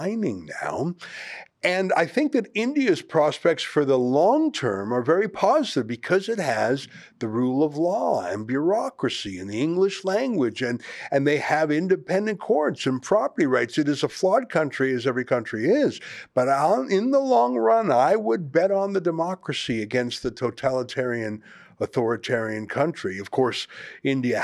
declining now. And I think that India's prospects for the long term are very positive because it has the rule of law and bureaucracy and the English language, and, and they have independent courts and property rights. It is a flawed country, as every country is. But on, in the long run, I would bet on the democracy against the totalitarian authoritarian country. Of course, India